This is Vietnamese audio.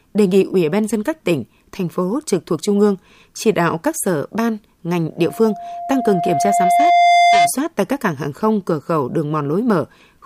đề nghị Ủy ban dân các tỉnh, thành phố trực thuộc trung ương chỉ đạo các sở ban, ngành địa phương tăng cường kiểm tra giám sát, kiểm soát tại các cảng hàng không, cửa khẩu, đường mòn lối mở,